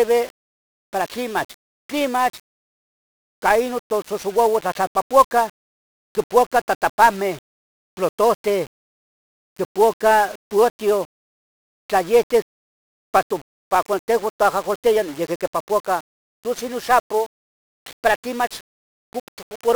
para tlin mach, tlin mach, ica inun tososouauah. tlapahpoacah, quipoacah tatapahmeh, plotohten, quipoacah potioh. tlayehtec pa to, pa con tehuan tajaholtiyah, noyihqui quipahpoacah. tus inun xapoh, para tli mach, cup, ticuparouah